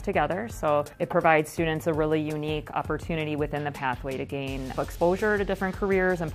together. So it provides students a really unique opportunity within the pathway to gain exposure to different careers and